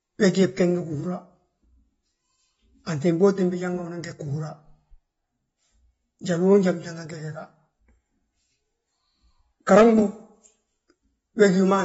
we gí ge geni gihúra. Antimbo antimbi janga unan gegi gihúra, njaloo njal ujanga gi gega. Garaŋ mo, we gí wi ma